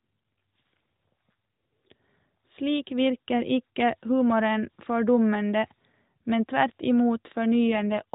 Slik virker ikke humoren fordummende, men tvert imot fornyende